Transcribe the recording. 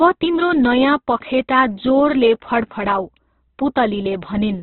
तिम्रो नयाँ पखेटा जोरले फडफडाऊ, पुतलीले भनिन्।